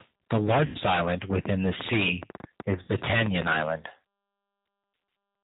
The largest island within this sea is Bantayan Island.